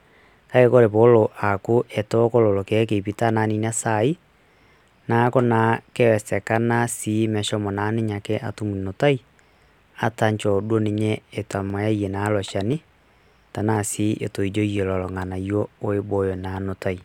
kake ore peelo aok lelo keek ipita naa nena sai neeku naa keesekana pee elo ninye atum nutaui, ataa naa etamaayie naa ilo shani ,tenaa sii etoijoyie lelo ng'anayio oibooyo naa enutai.